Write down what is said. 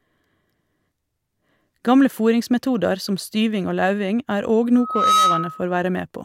Gamle fôringsmetodar som styving og lauving er òg noko elevane får vere med på.